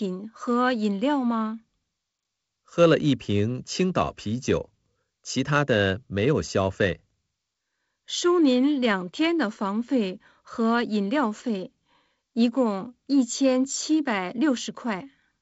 品和饮料吗？喝了一瓶青岛啤酒，其他的没有消费。收您两天的房费和饮料费，一共一千七百六十块。